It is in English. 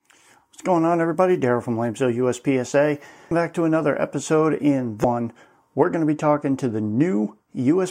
What's going on, everybody? Daryl from Lambs Hill USPSA. back to another episode. In one, we're going to be talking to the new